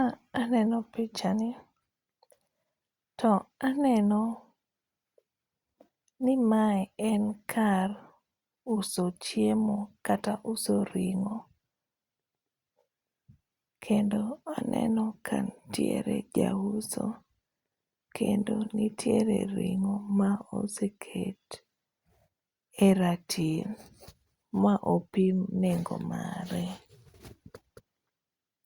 aneno pichani, to aneno ni mae en kar uso chiemo kata uso ringó. Kendo aneno ka nitiere ja uso, kendo nitiere ringó ma iseket e ratil ma opim nengo mare.